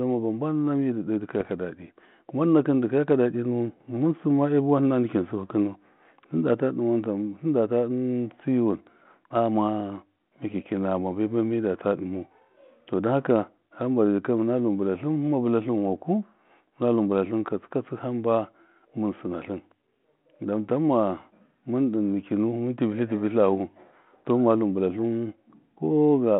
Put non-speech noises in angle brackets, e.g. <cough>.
zama ba mbamma midɨ ɗa dikaya daɗɨ kuma nina kɨn dikaya ka daɗɨ nuwṫn mɨn sɨmma buwatlɨna nkin sɨbɨ kɨnu tlɨndata ɗiman tani tlɨndafa <hesitation> tsiyuwɨn aghama makyaki nama bami data ɗɨmau, tɔ dɔn haka mɨnalu mɨn bɨlatlṫn mɨnma bɨla tlɨn waku, mɨndu mɨn bɨlatlɨn katsɨ katsɨ hamba mɨn bɨlatlɨn katsɨ katsɨ hamba mɨn sṫnatlɨn dɔn tamma mɨn dɨn nkinu, mɨn tibitlɨ tibitwu tɔ mɨmmalu mɨn bitlal biltlɨn kɔ gaɓɨ